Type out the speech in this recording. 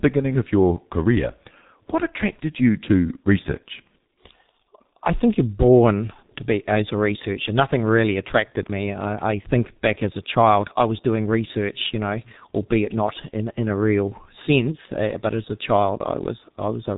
beginning of your career? What attracted you to research? I think you're born to be as a researcher. Nothing really attracted me. I, I, think back as a child, I was doing research, you know, albeit not in, in a real sense, uh, but as a child, I was I was a